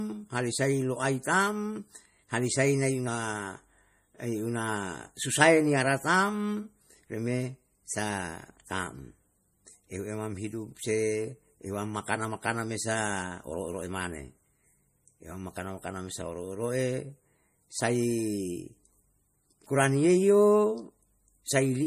hale isa lo'ai tam, hale isai nai una, ai una susae niara tam, reme sa tam. Eu ema me hidup se ewam makana makana me sa oroi roe mane, yam amakana makana mesa oroe roe, sai puraniyei yo, sai